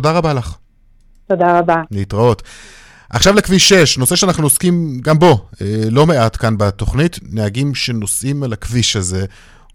תודה רבה לך. תודה רבה. להתראות. עכשיו לכביש 6, נושא שאנחנו עוסקים גם בו אה, לא מעט כאן בתוכנית, נהגים שנוסעים על הכביש הזה,